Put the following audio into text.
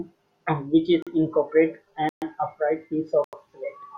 which incorporates an upright piece of